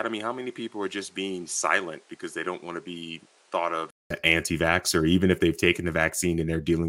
i mean how many people are just being silent because they don't want to be thought of as an anti-vaxxer even if they've taken the vaccine and they're dealing